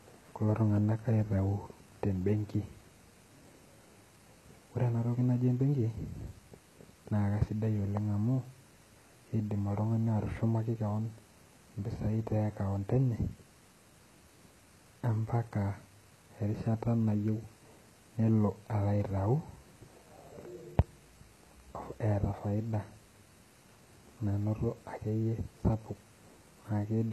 kulo tung'anak aitau tebenki. Ore enatoki naji ebenki, na kasidai oleng amu kidim oltung'ani atushumaki keon impisai teakaunt eney, ampaka erishata nayieu nelo alo aitau, eeta faida nanoto akeyie sapuk na kidim